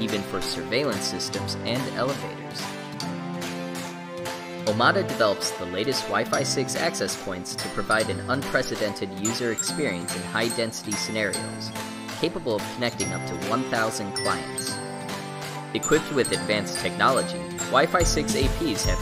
even for surveillance systems and elevators. Omada develops the latest Wi-Fi 6 access points to provide an unprecedented user experience in high-density scenarios, capable of connecting up to 1,000 clients. Equipped with advanced technology, Wi-Fi 6 APs have